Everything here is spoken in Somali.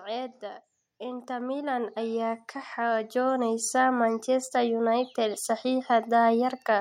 (Cadceeda) Inter Milan ayaa kala xaajoonaysa Manchester United saxiixa da’yarka